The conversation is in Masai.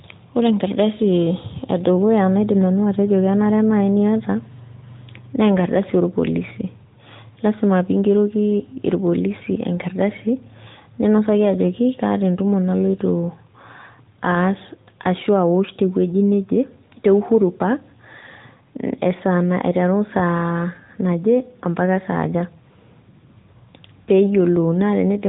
Ore enkardasi naidim nanu etejo kenare piata naa enkadasi oorpolisi lazima peingeroki irpolisi enkardasi ninasaki ajoki keeta entumo naloito aas ashua awosh tewueji neje te Uhuru park aiteru esaa naje ompaka saaja peyiolou naa teneidimayu